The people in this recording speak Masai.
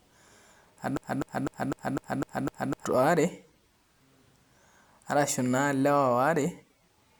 adolita aare arashu naa ilewa aare